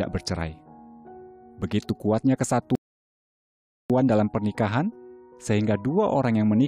bercerai. Begitu kuatnya kesatuan dalam pernikahan, sehingga dua orang yang